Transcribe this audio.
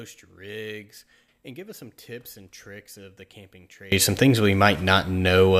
post your rigs and give us some tips and tricks of the camping trade, some things we might not know